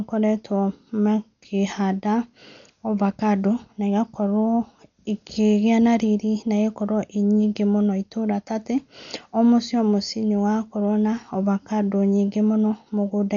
makoretwo makĩhanda avocado na igakorwo ikĩgĩa na riri na igakorwo ciĩ nyingĩ mũno itũũra ta atĩ o mũciĩ o mũciĩ nĩ ũrakorwo na avocado nyingĩ mũno mũgũnda-inĩ